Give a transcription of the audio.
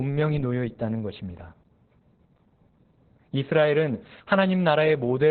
운명이 놓여 있다는 것입니다. 이스라엘은 하나님 나라의 모델